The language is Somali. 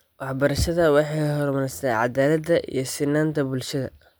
Waxbarashadu waxay horumarisaa cadaalada iyo sinaanta bulshada.